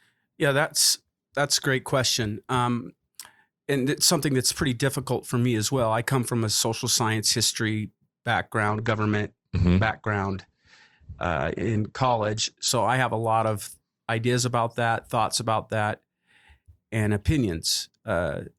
Yeah, that's that's a great question, um, and it's something that's pretty difficult for me as well. I come from a social science history background, government mm-hmm. background uh, in college, so I have a lot of ideas about that, thoughts about that and opinions. Uh,